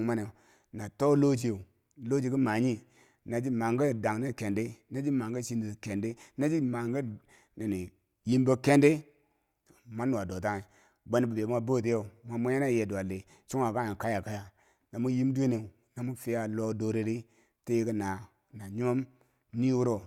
nungmweneu na to lo chiyeu locheu kima nyi? na chi manki dangne ken di no chi man ki chingi ken di, no chimanki nini yimbo kendi mwan nuwa dotanghe bwen bibeiyo mwa bo tiyeu mwi mwe na yeduwaldi chunghako kanghe kaya kayau mo yim duweneu mo fiya lo dore ri tikena nanyimom nii wuro